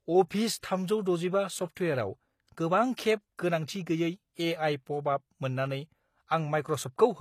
Office 365 सफ्टवेरआव गोबांखेब गोनांथि-गैयै ए.आइ. पपआप मोन्नानै आं मायक्र'सफ्टखौ